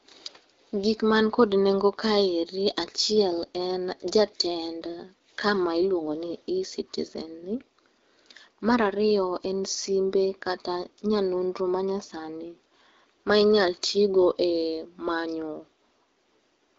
Gik man kod nengo ka eri achiel en jatend kama iluongo ni e-citizen ni mara riyo en simbe kata kata nyanonro manyasani ma inyalo tigo e manyo